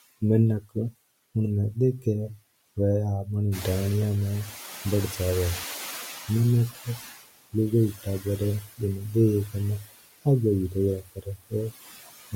मिनाक उन ना देख्या है विन ना देख्या है वा आपरी धानिया में बढ़ जवा है। मिनाक लुगाई तबर बिना देखर आगे ही रिया करया है।